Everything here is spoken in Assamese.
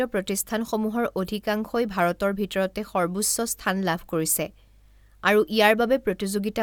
প্ৰতিষ্ঠানসমূহৰ অধিকাংশই ভাৰতৰ ভিতৰতে সৰ্বোচ্চ স্থান লাভ কৰিছে আৰু ইয়াৰ বাবে প্ৰতিযোগিতামূলক